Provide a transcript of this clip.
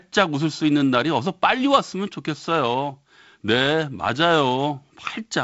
활짝 웃을 수 있는 날이 어서 빨리 왔으면 좋겠어요. 네, 맞아요. 활짝.